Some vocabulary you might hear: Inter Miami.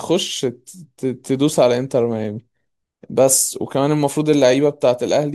هتخش ت- ت- تدوس على انتر ميامي بس وكمان المفروض اللعيبة بتاعت الأهلي